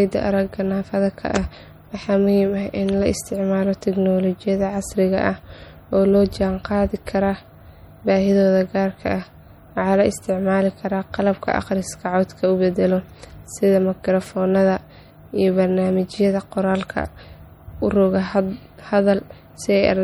aragga naafada ka ah waxaa muhiim ah in la isticmaalo tignoolajiyada casriga ah oo la jaan qaadi karta baahidooda gaarka ah. Waxaa la isticmaali karaa qalabka akhriska codka u beddela sida makarafoonada iyo barnaamijyada qoraalka u roga hadal si